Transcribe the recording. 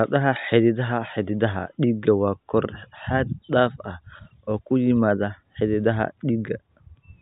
xididada xididada dhiigga waa koradh xad-dhaaf ah oo ku yimaadda xididdada dhiigga.